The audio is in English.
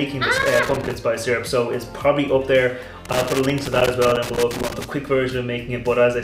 making this uh, ah. uh, pumpkin spice syrup, so it's probably up there. I'll put a link to that as well down below if you want the quick version of making it. But as I